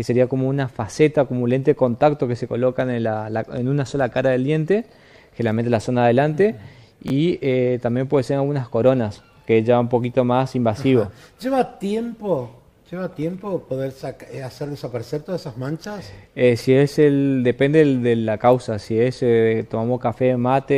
sería como una faceta, como un lente de contacto que se colocan en, una sola cara del diente, generalmente la zona de adelante, y también puede ser algunas coronas, que ya un poquito más invasivo. ¿Lleva tiempo ¿Lleva tiempo poder eh, hacer desaparecer todas esas manchas? Eh, si es el, depende de la causa, si es eh, tomamos café, mate,